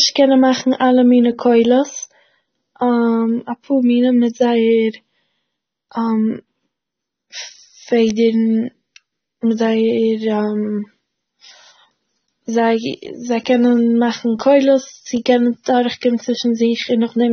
קענען מאכן אלע מינע קולות אפאהר מינע מיט זייער פעדערן מיט זייער זיי זיי קענען מאכן קולות צו קענען דורכקומען צווישן זיך און נאכדעם